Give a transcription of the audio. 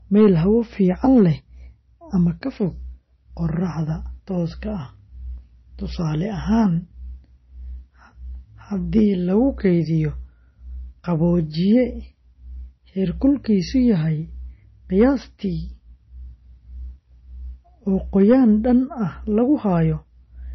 meel hawo fiican leh oo ka fog qorraxda tooska ah; tusaale ahaan, haddii lagu kaydiyo qaboojiye heerkulkiisu yahay qiyaastii, oo qoyaan dhan ah lagu hayo,